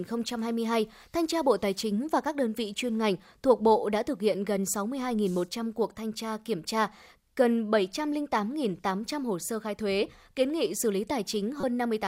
2022, Thanh tra Bộ Tài chính và các đơn vị chuyên ngành thuộc Bộ đã thực hiện gần 62.100 cuộc thanh tra kiểm tra, gần 708.800 hồ sơ khai thuế, kiến nghị xử lý tài chính hơn